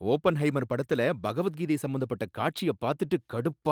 Oppenheimer படத்துல பகவத்கீதை சம்மந்தப்பட்ட காட்சிய பாத்துட்டு கடுப்பாயிருச்சு.